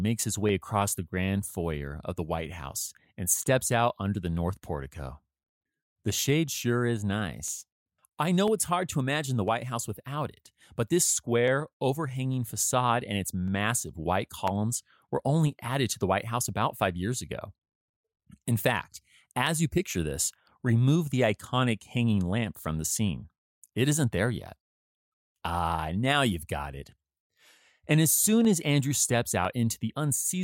makes his way across the grand foyer of the White House and steps out under the north portico. The shade sure is nice. I know it's hard to imagine the White House without it, but this square, overhanging facade and its massive white columns were only added to the White House about five years ago. In fact, as you picture this, remove the iconic hanging lamp from the scene. It isn't there yet. Ah, now you've got it. And as soon as Andrew steps out into the unseasonably